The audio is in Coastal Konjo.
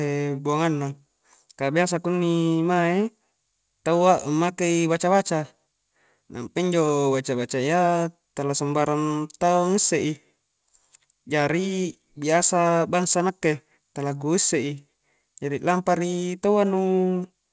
lohe buangangna ka biasa kunni mae tau a ammakei baca-baca nampa injo baca-bacayya tala sumbarang tau ngusse i jari biasa bangsa nakke tala ku usse i jari lampa a ri taua nu